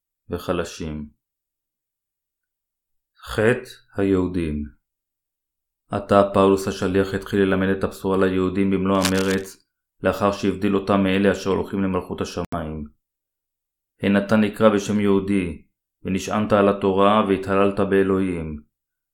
וחלשים. חטא היהודים עתה פאולוס השליח התחיל ללמד את הבשורה ליהודים במלוא המרץ, לאחר שהבדיל אותם מאלה אשר הולכים למלכות השמיים. הן אתה נקרא בשם יהודי, ונשענת על התורה והתהללת באלוהים,